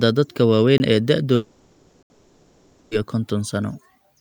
dadka waaweyn ee da'doodu iyo konton sano.